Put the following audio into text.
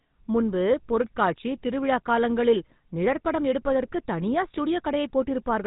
முன்பு, பொருட்காட்சி, திருவிழா காலங்களில், நிழற்படம் எடுப்பதற்கு தனியா ஸ்டுடியோ கடையை போட்டிருப்பார்களா...